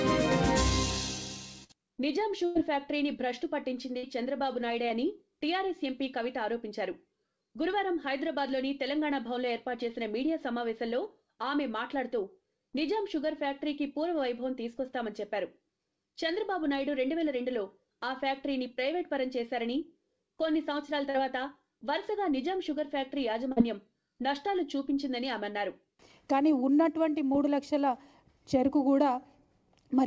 Nizam sugar ఫ్యాక్టరీని భ్రష్టు పట్టించింది చంద్రబాబు నాయుడే అని టీఆర్ఎస్ ఎంపీ కవిత ఆరోపించారు గురువారం హైదరాబాద్లోని తెలంగాణ భవన్లో ఏర్పాటు చేసిన మీడియా సమావేశంలో ఆమె మాట్లాడుతూ నిజాం షుగర్ ఫ్యాక్టరీకి పూర్వ వైభవం తీసుకొస్తామని చెప్పారు చంద్రబాబు నాయుడు రెండు వేల రెండులో ఆ ఫ్యాక్టరీని ప్రైవేట్ పరం చేశారని కొన్ని సంవత్సరాల తర్వాత వరుసగా నిజాం షుగర్ ఫ్యాక్టరీ యాజమాన్యం నష్టాలు చూపించిందని ఆమె అన్నారు కానీ ఉన్నటువంటి మూడు లక్షల చెరుకు కూడా మరి